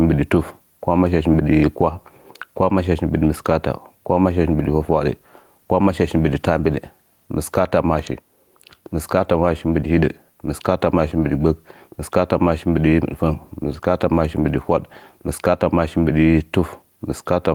mbɨɗi tuf, kwahmashi mbɨɗi kwah, kwahmashi mbɨɗi mɨskoata, kwahmashi mbɨɗi fwafwaɗə, kwahmashi mbɨɗi taambiɗə, mɨskaatamashi, mɨskaatamashi mbɨɗi hidə, mɨskaatamashi mbɨɗi gbək, mɨskaatamashi mbɨɗi mɨɗfəng, mɨskaatamashi mbɨɗi fwaɗ, mɨskaatamashi mbɨɗi tuf, mɨskaatamashi